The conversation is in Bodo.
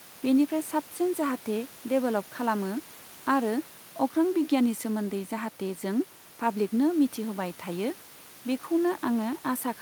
बेनिफ्राय साबसिन जाहाथे देभेलप खालामो आरो अख्रां बिज्ञाननि सोमोन्दै जाहाथे जों पाब्लिकनो मिथिहोबाय थायो, बेखौनो आङो आसा